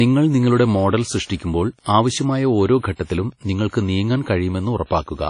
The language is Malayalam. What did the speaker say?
നിങ്ങൾ നിങ്ങളുടെ മോഡൽ സൃഷ്ടിക്കുമ്പോൾ, ആവശ്യമായ ഓരോ ഘട്ടത്തിലും നിങ്ങൾക്ക് നീങ്ങാൻ കഴിയുമെന്ന് ഉറപ്പാക്കുക.